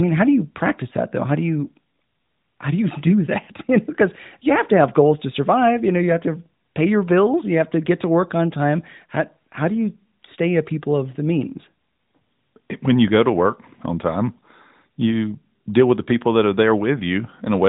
mean, how do you practice that though? How do you how do you do that? You know, because you have to have goals to survive. You know, you have to pay your bills. You have to get to work on time. How how do you stay a people of the means? When you go to work on time, you deal with the people that are there with you in a way